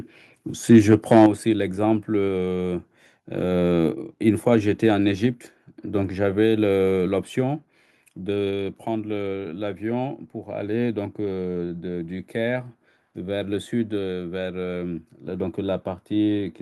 si je prends aussi l'exemple, euh, euh, une fois j'étais en Égypte, donc j'avais le- l'option de prendre le- l'avion pour aller donc euh, de- du Caire vers le sud, euh, vers euh, la- donc la partie qui